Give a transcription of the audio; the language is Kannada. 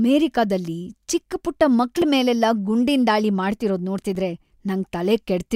ಅಮೆರಿಕದಲ್ಲಿ ಚಿಕ್ಕಪುಟ್ಟ ಮಕ್ಳ ಮೇಲೆಲ್ಲ ಗುಂಡಿನ್ ದಾಳಿ ಮಾಡ್ತಿರೋದ್‌ ನೋಡ್ತಿದ್ರೆ ನಂಗ್ ತಲೆಕೆಡ್ತಿದೆ.